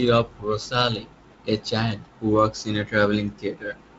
of Rosalie, a child who works in a travelling theatre.